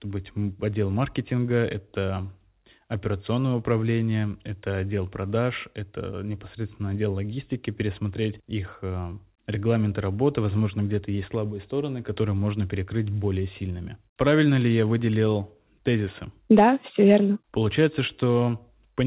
быть отдел маркетинга, это операционное управление, это отдел продаж, это непосредственно отдел логистики, пересмотреть их э, Регламенты работы, возможно, где-то есть слабые стороны, которые можно перекрыть более сильными. Правильно ли я выделил тезисы? Да, все верно. Получается, что